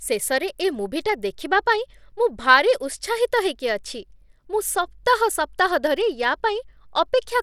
ଶେଷରେ ଏ ମୁଭିଟା ଦେଖିବା ପାଇଁ ମୁଁ ଭାରି ଉତ୍ସାହିତ ହେଇକି ଅଛି! ମୁଁ ସପ୍ତାହ ସପ୍ତାହ ଧରି ୟା' ପାଇଁ ଅପେକ୍ଷା